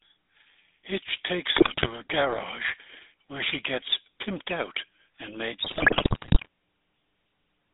Hitch takes her to a garage where she gets "pimped out" and made slimmer.